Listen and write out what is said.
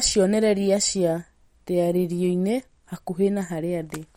cionereria cia rĩarĩrio-inĩ hakuhĩ na harĩa ndĩ